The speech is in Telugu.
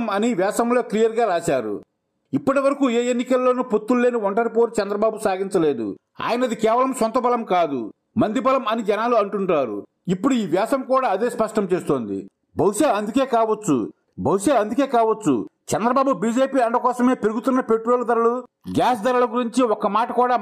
అని వ్యాసంలో క్లియర్గా రాశారు ఇప్పటి వరకు ఏ ఎన్నికల్లోనూ పొత్తులు లేని ఒంటరి పోరు చంద్రబాబు సాగించలేదు ఆయనది కేవలం సొంత బలం కాదు మంది బలం అని జనాలు అంటుంటారు ఇప్పుడు ఈ వ్యాసం కూడా అదే స్పష్టం చేస్తోంది బహుశా అందుకే కావచ్చు బహుశా అందుకే కావచ్చు చంద్రబాబు బీజేపీ అండ కోసమే పెరుగుతున్న పెట్రోల్ ధరలు గ్యాస్ ధరల గురించి ఒక్క మాట కూడా